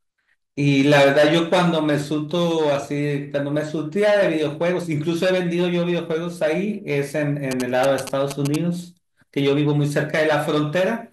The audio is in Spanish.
y la verdad yo cuando me surto así, cuando me surtía de videojuegos, incluso he vendido yo videojuegos ahí, es en, en el lado de Estados Unidos, que yo vivo muy cerca de la frontera